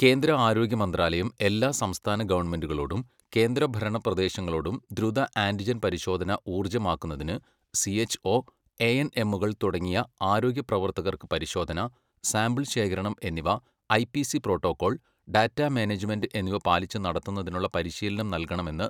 കേന്ദ്ര ആരോഗ്യ മന്ത്രാലയം എല്ലാ സംസ്ഥാന ഗവണ്മെന്റുകളോടും കേന്ദ്ര ഭരണ പ്രദേശങ്ങളോടും ദ്രുത ആന്റിജൻ പരിശോധന ഊർജമാക്കുന്നതിന് സിഎച്ച്ഒ, എഎൻഎമ്മുകൾ തുടങ്ങിയ ആരോഗ്യ പ്രവർത്തകർക്ക് പരിശോധന, സാമ്പിൾ ശേഖരണം എന്നിവ ഐപിസി പ്രോട്ടോക്കോൾ, ഡാറ്റ മാനേജ്മെന്റ് എന്നിവ പാലിച്ച് നടത്തുന്നതിനുളള പരിശീലനം നൽകണമെന്ന്